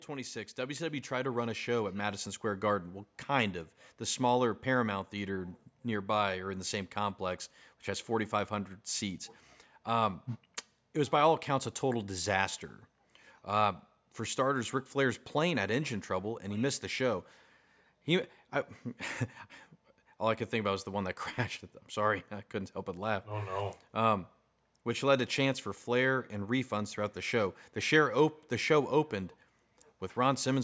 26th, WCW tried to run a show at Madison Square Garden. Well, kind of. The smaller Paramount Theater nearby or in the same complex, which has 4,500 seats. Um, it was by all accounts a total disaster. Uh, for starters, Ric Flair's plane had engine trouble and he missed the show. He, I, all I could think about was the one that crashed. I'm sorry, I couldn't help but laugh. Oh no. Um, which led to chance for Flair and refunds throughout the show. The, op- the show opened with Ron Simmons